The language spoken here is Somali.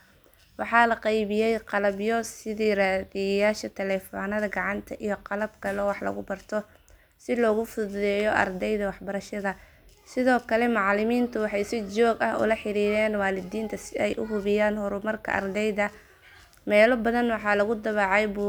Waxaa la qaybiyay qalabyo sida raadiyeyaasha taleefannada gacanta iyo qalabka wax lagu barto si loogu fududeeyo ardayda waxbarashada. Sidoo kale macallimiintu waxay si joogto ah ula xiriireen waalidiinta si ay u hubiyaan horumarka ardayda. Meelo badan waxaa lagu daabacay